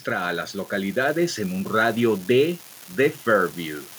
a las localidades en un radio de de Fairview.